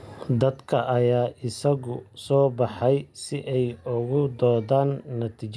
Dadka ayaa isugu soo baxay si ay uga doodaan natiijada.